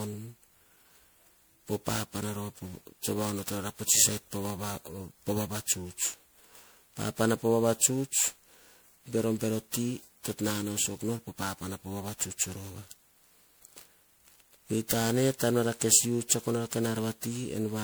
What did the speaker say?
papana